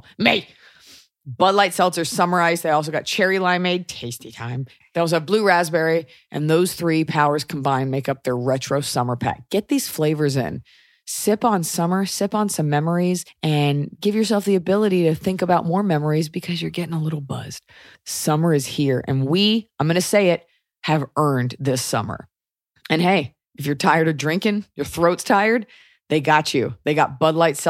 Me. Bud Light Seltzer Summer Ice. They also got cherry limeade, tasty time. They also have blue raspberry, and those three powers combined make up their retro summer pack. Get these flavors in. Sip on summer, sip on some memories, and give yourself the ability to think about more memories because you're getting a little buzzed. Summer is here, and we, I'm going to say it, have earned this summer. And hey, if you're tired of drinking, your throat's tired, they got you. They got Bud Light